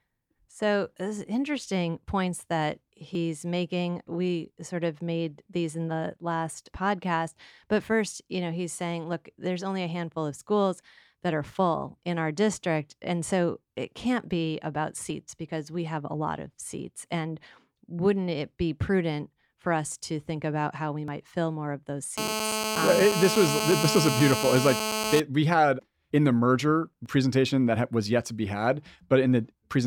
So, interesting points that he's making. We sort of made these in the last podcast. But first, you know, he's saying, look, there's only a handful of schools that are full in our district. And so it can't be about seats because we have a lot of seats. And wouldn't it be prudent for us to think about how we might fill more of those seats? Um, this was this was a beautiful. It's like we had in the merger presentation that ha- was yet to be had, but in the